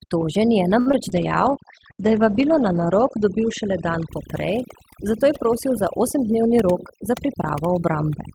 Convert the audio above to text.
Obtoženi je namreč dejal, da je vabilo na narok dobil šele dan poprej, zato je prosil za osemdnevni rok za pripravo obrambe.